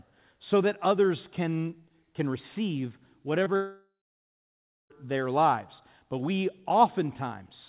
so that others can, can receive whatever their lives. But we oftentimes